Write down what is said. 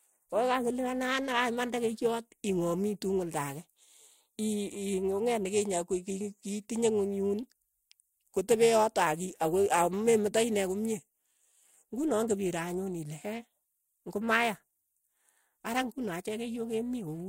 koi kakele kaimande keiyot ing'omitu eng' olda ake, ii- iikong'et nikinye kitinye eng' yuun kotepe yotok aki akoi amemetai ine komye, ng'uno ng'ipiro anyun ile hee, ng'omaya, ara ng'uno achek keiyo kemii ko uno,